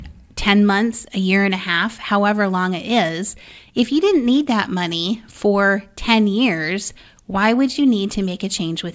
10 months, a year and a half, however long it is, if you didn't need that money for 10 years, why would you need to make a change with